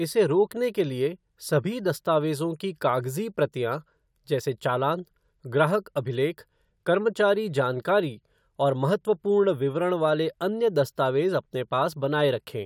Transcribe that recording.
इसे रोकने के लिए, सभी दस्तावेज़ों की कागज़ी प्रतियाँ, जैसे चालान, ग्राहक अभिलेख, कर्मचारी जानकारी और महत्वपूर्ण विवरण वाले अन्य दस्तावेज़ अपने पास बनाए रखें।